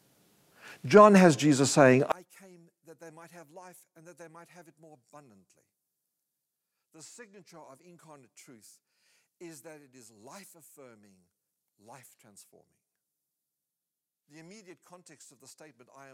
John has Jesus saying, I came that they might have life and that they might have it more abundantly. The signature of incarnate truth is that it is life affirming, life transforming. The immediate context of the statement, I